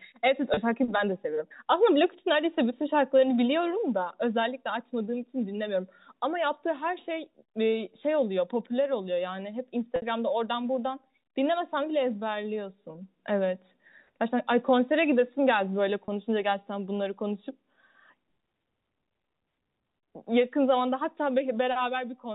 Evet, evet şarkıyı ben de seviyorum. Aslında Blok için neredeyse bütün şarkılarını biliyorum da özellikle açmadığım için dinlemiyorum. Ama yaptığı her şey e, şey oluyor, popüler oluyor yani. Hep Instagram'da oradan buradan dinlemesen bile ezberliyorsun. Evet. Gerçekten ay konsere gidesim geldi böyle konuşunca gerçekten bunları konuşup. Yakın zamanda hatta be- beraber bir